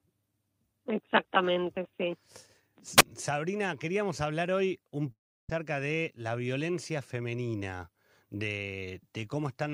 Exactamente, sí. Sabrina, queríamos hablar hoy un acerca de la violencia femenina, de, de, cómo están